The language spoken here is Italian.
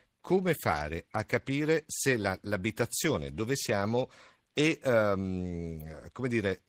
come fare a capire se la, l'abitazione dove siamo è um, come dire,